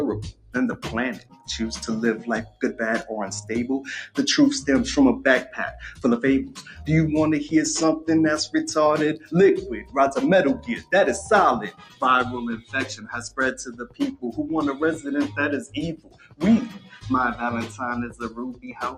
durable than the planet? Choose to live life good, bad, or unstable. The truth stems from a backpack full of fables. Do you want to hear something that's retarded? Liquid rides a metal gear that is solid. Viral infection has spread to the people who want a resident that is evil. We my Valentine is a ruby hoe.